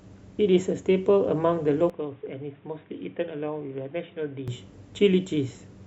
it is a staple among the locals and is mostly eaten along with their national dish chilli cheese